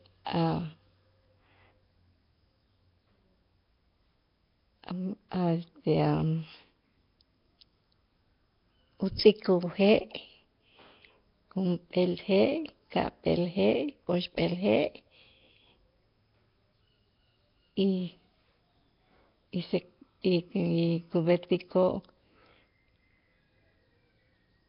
a' a' este a' utz'ik uje' junp'eel je', ka'p'eel je', oxp'eel je' y se y y kub'etikoo'